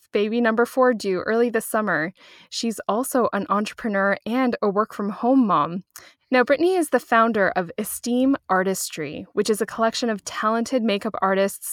baby number four due early this summer. She's also an entrepreneur and a work from home mom. Now, Brittany is the founder of Esteem Artistry, which is a collection of talented makeup artists